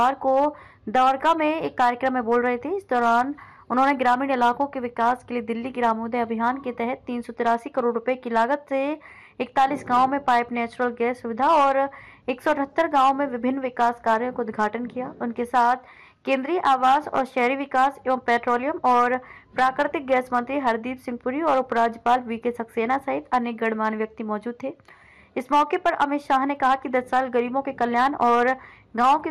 को द्वारका में एक कार्यक्रम में बोल रहे थे इस दौरान उन्होंने ग्रामीण इलाकों के विकास के लिए दिल्ली ग्रामोदय अभियान के तहत तीन करोड़ रुपए की लागत से इकतालीस गाँव में पाइप नेचुरल गैस सुविधा और एक सौ गाँव में विभिन्न विकास कार्यों का उद्घाटन किया उनके साथ केंद्रीय आवास और शहरी विकास एवं पेट्रोलियम और प्राकृतिक गैस मंत्री हरदीप सिंह पुरी और उपराज्यपाल वी के सक्सेना सहित अन्य गणमान्य व्यक्ति मौजूद थे इस मौके पर अमित शाह ने कहा कि दस साल गरीबों के कल्याण और गाँव के